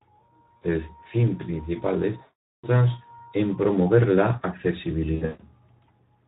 El fin principal de estas pautas en promover la accesibilidad.